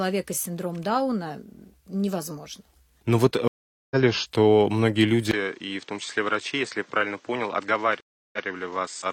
человека синдром синдром Дауна невозможно. Ну вот вы сказали, что многие люди, и в том числе врачи, если я правильно понял, отговаривали вас